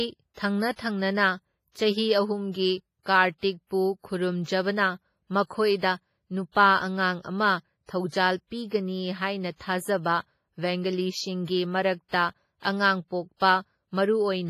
ꯊꯪꯅ ꯊꯪꯅꯅ ꯆꯍꯤ ꯑꯍꯨꯝꯒꯤ ꯀꯥꯔꯇꯤꯛꯄꯨ ꯈꯨꯔꯨꯝꯖꯕꯅ ꯃꯈꯣꯢꯗ ꯅꯨꯄꯥ ꯑꯉꯥꯡ ꯑꯃ ꯊꯧꯖꯥꯜ ꯄꯤꯒꯅꯤ ꯍꯥꯏꯅ ꯊꯥꯖꯕ ꯕꯦꯡꯒꯥꯂꯤꯁꯤꯡꯒꯤ ꯃꯔꯛꯇ ꯑꯉꯥꯡ ꯄꯣꯛꯄ ꯃꯔꯨꯨ ꯑꯣꯏꯅ